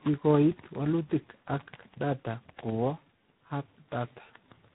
Ikoit wlutik ak data kowo Hub Data